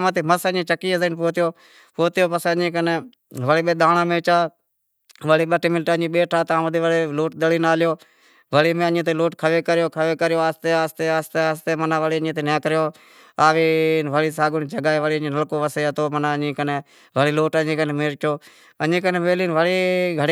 ہتی مس ہنچے چکی ماتھے پہچیو پہتیو پسے ایئں کنے وڑے بے دانڑا لوڈ دڑایو دانڑا کھڑے کریا کھڑے کرے ایئں آہستے آہستے ماناں ایئں تھے نیکریو آوے وڑے ساگونڑی جگے تے نیڑکو لوڈ ایئں کنیں میلہے وڑے